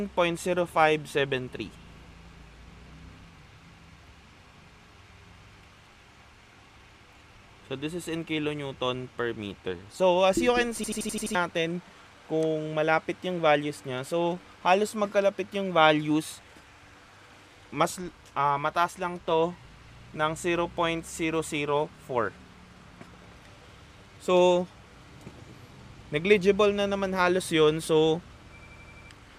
14.0573. So, this is in kilonewton per meter. So, as you can see, natin kung malapit yung values niya. So, halos magkalapit yung values. Mas uh, mataas lang to ng 0.004. So, negligible na naman halos yon So,